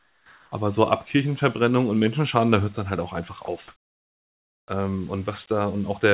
Aber so ab Kirchenverbrennung und Menschenschaden, da hört es dann halt auch einfach auf. Ähm, und was da, und auch der,